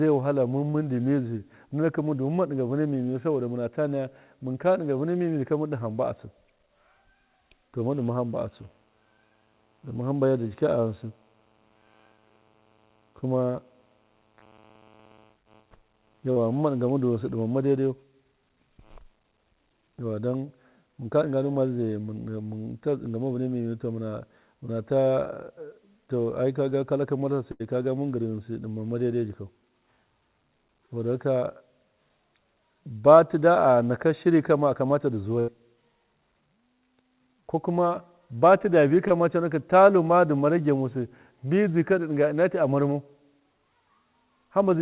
Zaiyi wahala mun mudi midzihu ndu munma diga vuuna mdmdniyu muta naya munka diga vuuna mdmdnika mun di hamba atsi to mun dimau hamba atsii domin hamba zai kika a ghinsi kuma yauwa mun mu diga munda ghinsi kuma daidai yu yauwaa don minke digadu madizai wand mun diga wanka munata ta kaga kalaki martlasi munata gari ghinsi duma mau daidai jikou ba buda anaka shirika akamata ndi zuwai ko kuma ma batuda viikamma tatla ndi mara gyamusi midzihi ndu digaiya inati amarmau hamba zai